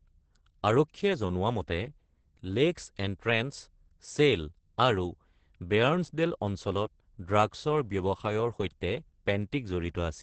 আৰক্ষীয়ে জনোৱা মতে, লেকছ এণ্ট্ৰেন্স, ছেল, আৰু বেয়াৰ্নছডেল অঞ্চলত ড্ৰাগছৰ ব্যৱসায়ৰ সৈতে পেন্টিক জড়িত